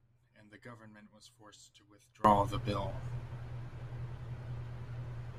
withdraw the Bill.